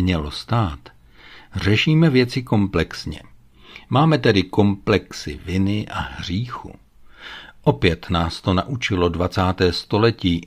stát, řešíme věci komplexně. Máme tedy komplexy viny a hříchu. Opět nás to naučilo 20. století,